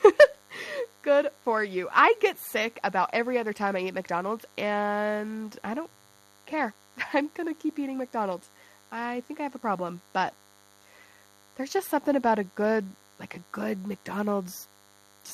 good for you. I get sick about every other time I eat McDonald's and I don't care. I'm going to keep eating McDonald's. I think I have a problem, but there's just something about a good like a good McDonald's